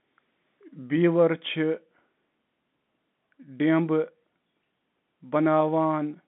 بیور چھِ تالاب بناونہٕ خٲطرٕ ڈیم بناوان یِم